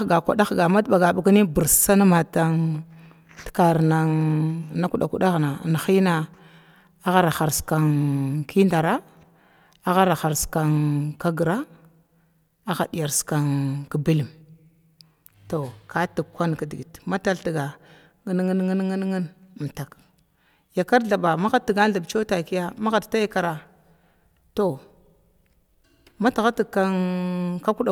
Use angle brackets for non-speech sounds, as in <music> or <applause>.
kudaga mabaga bagnin birsan tikar na kuda kudangna ni hina agga rahant ki hina agga rahars kiidara agga rahars agga diyars kibilma, to ka tigkum kidgita ngingin badkwaha maga <unintelligible> ta yakara matigatig ka